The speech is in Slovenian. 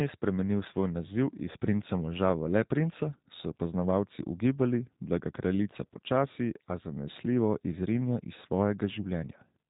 spremenil svoj naziv iz princa moža v le princa, so poznavalci ugibali, da ga kraljica počasi, a zanesljivo izrinja iz svojega življenja.